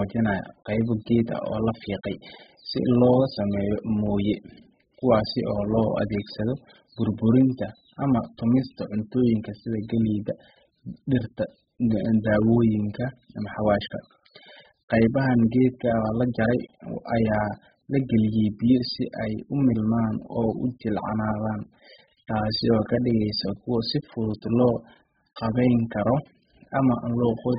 muujinayaa qaybo geed ah oo la fiiqay si loogu sameeyo mooye ama moortarka, kuwaas oo loo adeegsado burburinta ama tumista cuntooyinka sida galleyda, dhirta dawooyinka, ama xawaashka. Qaybahaan geedka ah ee la jaray ayaa la geliyay biyo, si ay u milmaan oo u jilcaanadan, taasoo ka dhigaysa kuwo si fudud loo qaabeyn karo ama loo qodi